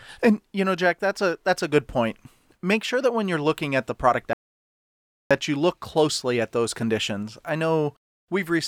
and you know jack that's a that's a good point make sure that when you're looking at the product data that you look closely at those conditions i know we've